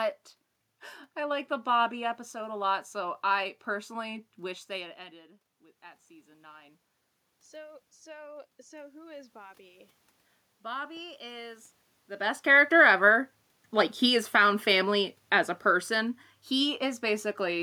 but i like the bobby episode a lot so i personally wish they had ended with at season nine so so so who is bobby bobby is the best character ever like he has found family as a person. He is basically